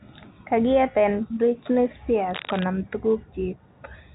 kagieten Britney Spears konam tukunyig